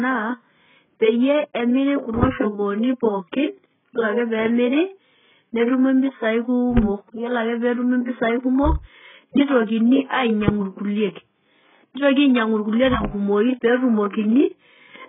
naa peyie emiri kulo shongooni pookin , yiolo ake pemiri netumi mpisai kumok , yiolo ake petumi impisai kumok nitokini ainyiangu irkulie , nitoki ainyiangu irkulie tenkumoki, petumokini,